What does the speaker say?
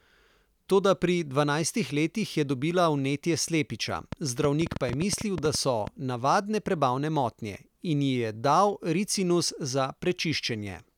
Toda pri dvanajstih letih je dobila vnetje slepiča, zdravnik pa je mislil, da so navadne prebavne motnje, in ji je dal ricinus za prečiščenje.